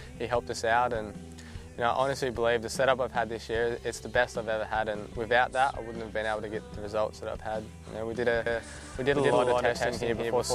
he helped us out and you know, I honestly believe the setup I've had this year, it's the best I've ever had and without that I wouldn't have been able to get the results that I've had. You know, we did a we did a lot of testing here before